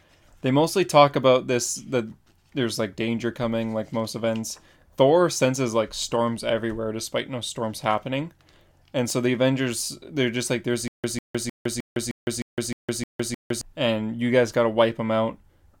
They mostly talk about this that there's like danger coming, like most events. Thor senses like storms everywhere, despite no storms happening. And so the Avengers, they're just like there's these and you guys got to wipe them out,